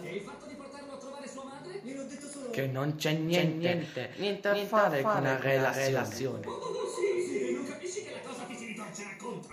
E il fatto di portarlo a trovare sua madre? Gliel'ho detto solo. Che non c'è niente, niente a fare con la relazione. Oh, sì, e non capisci che la cosa ti si ritorcerà contro.